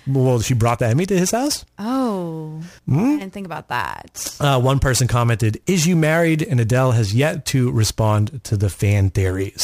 Well, she brought the Emmy to his house? Oh. Hmm? I didn't think about that. Uh, one person commented, Is you married? And Adele has yet to respond to the fan theories.